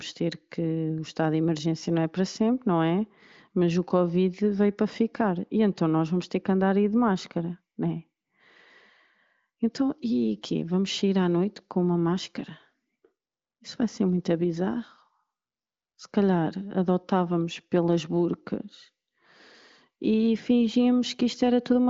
ter que. O estado de emergência não é para sempre, não é? Mas o Covid veio para ficar. E então nós vamos ter que andar aí de máscara, não é? Então, e quê? Vamos sair à noite com uma máscara? Isso vai ser muito bizarro. Se calhar adotávamos pelas burcas e fingíamos que isto era tudo uma